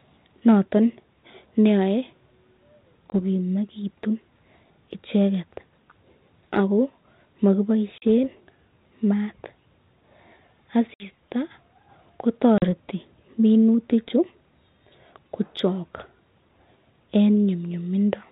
noton neyoe kogimegitun icheket ago mokiboishen maat. Asista kotoreti minutik chu kochok en nyumnyumindo